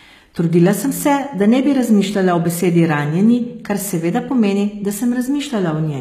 Trudila sem se, da ne bi razmišljala o besedi ranjeni, kar seveda pomeni, da sem razmišljala o njej.